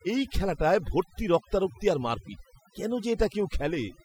এই খেলাটায় ভর্তি রক্তারক্তি আর মারপিট। কেন যে এটা কেউ খেলে!